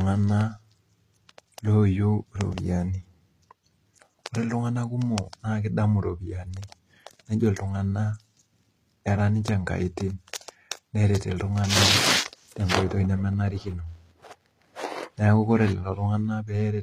iltung'ana loyieu iropiani ore iltung'ana kumok naa kidamu iropiani nejo iltung'ana era ninche inkaitin neret iltung'ana tenkoitoi nemenarikino neeku kore lelo tung'anak peeret